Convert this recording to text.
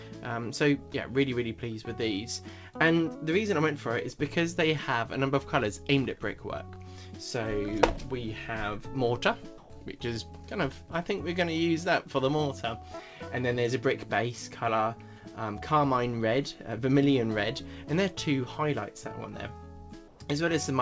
Um, so yeah, really, really pleased with these. And the reason I went for it is because they have a number of colours aimed at brickwork. So we have mortar, which is kind of, I think we're going to use that for the mortar. And then there's a brick base colour, um, carmine red, uh, vermilion red, and there are two highlights that one there as well as some